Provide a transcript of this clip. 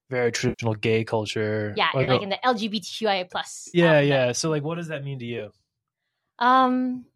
very traditional gay culture. Yeah, you're like in the LGBTQIA plus. Yeah, yeah. So like, what does that mean to you? Um,